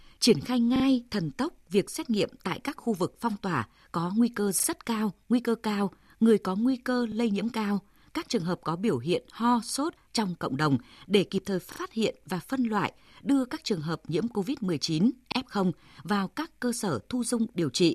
Triển khai ngay thần tốc việc xét nghiệm tại các khu vực phong tỏa có nguy cơ rất cao, nguy cơ cao, người có nguy cơ lây nhiễm cao, các trường hợp có biểu hiện ho, sốt trong cộng đồng để kịp thời phát hiện và phân loại, đưa các trường hợp nhiễm COVID-19 F0 vào các cơ sở thu dung điều trị,